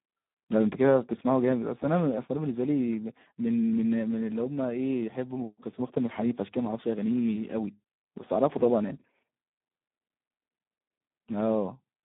لا انت كده بتسمعه جامد اصل انا اصل انا بالنسبه لي من من من اللي هم ايه يحبوا ام كلثوم اكتر من حليم فعشان كده ما اعرفش اغانيه قوي بس اعرفه طبعا يعني اه